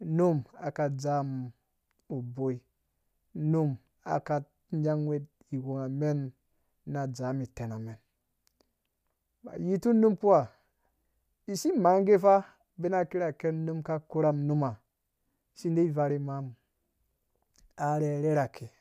Unum aka dzaa mum bɔi unum aka nyanguwe hwunga mem na dzaa mum tɛnamen uyiyu num kpuwa isi maye fa abina kirha ke unum aka kowamu numu isildi varhu mamu arherherake